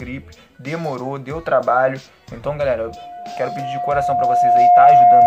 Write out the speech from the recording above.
clipe, demorou, deu trabalho. Então, galera, quero pedir de coração para vocês aí tá ajudando